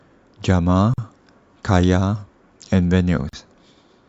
Jamar Kaiya and Venus